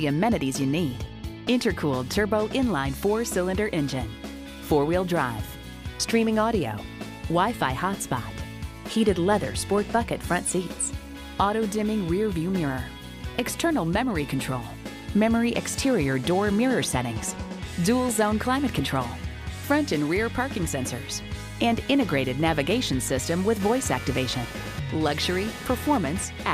amenities you need. Intercooled turbo inline four-cylinder engine, four-wheel drive, streaming audio, Wi-Fi hotspot, heated leather sport bucket front seats, auto-dimming rear view mirror, external memory control, memory exterior door mirror settings, dual zone climate control, front and rear parking sensors, and integrated navigation system with voice activation. Luxury, performance,